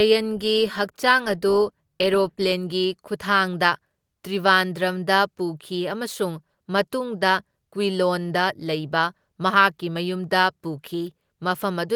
ꯖꯌꯟꯒꯤ ꯍꯛꯆꯥꯡ ꯑꯗꯨ ꯑꯦꯔꯣꯄ꯭ꯂꯦꯟꯒꯤ ꯈꯨꯊꯥꯡꯗ ꯇ꯭ꯔꯤꯕꯥꯟꯗ꯭ꯔꯝꯗ ꯄꯨꯈꯤ ꯑꯃꯁꯨꯡ ꯃꯇꯨꯡꯗ ꯀ꯭ꯋꯤꯂꯣꯟꯗ ꯂꯩꯕ ꯃꯍꯥꯛꯀꯤ ꯃꯌꯨꯝꯗ ꯄꯨꯈꯤ, ꯃꯐꯝ ꯑꯗꯨꯗ